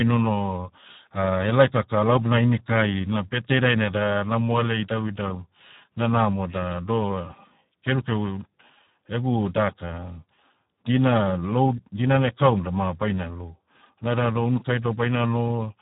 nonoho, helai kaka lau bena inikai, na birthday dainai da, namoale idauidaum. Na namo da doh, kerukeru, egu daka, dina- lou dinana ekaum dama baina lou. Nada doh unukai doh baina noho,